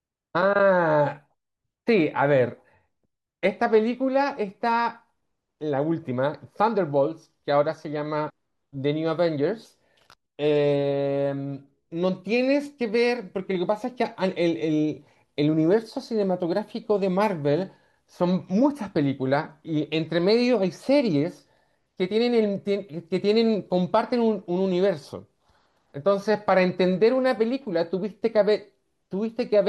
Ah, sí, a ver. Esta película está, la última, Thunderbolts, que ahora se llama The New Avengers. eh, no tienes que ver, porque lo que pasa es que al- el, el- el universo cinematográfico de Marvel son muchas películas y entre medio hay series que tienen, el- tien- que tienen, comparten un un universo. Entonces, para entender una película, tuviste que haber, tuviste que haber